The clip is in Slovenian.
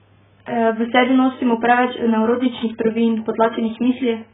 V sebi nosimo preveč nevrotičnih prvin, potlačenih misli?